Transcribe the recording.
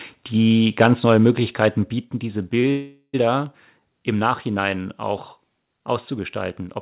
die ganz neue Möglichkeiten bieten, diese Bilder im Nachhinein auch auszugestalten. Ob